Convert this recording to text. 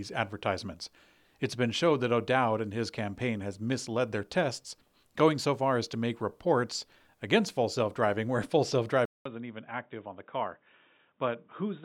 advertisements. It's been showed that O'Dowd and his campaign has misled their tests, going so far as to make reports against full self driving where full self driving wasn't even active on the car. But who's